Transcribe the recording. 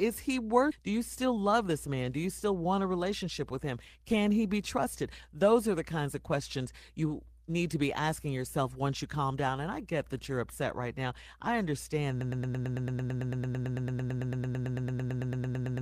Is he worth Do you still love this man? Do you still want a relationship with him? Can he be trusted? Those are the kinds of questions you need to be asking yourself once you calm down. And I get that you're upset right now. I understand